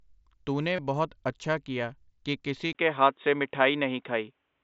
ਤੂਨੇ ਬਹੁਤ ਅੱਛਾ ਕੀਆ, ਕਿ ਕਿਸੀ ਕੇ ਹਾਥ ਸੇ ਮਿਠਾਈ ਨਹੀਂ ਖਾਈ.